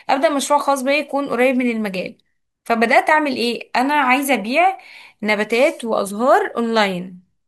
ابدا مشروع خاص بيا يكون قريب من المجال فبدات اعمل ايه انا عايزه ابيع نباتات وازهار اونلاين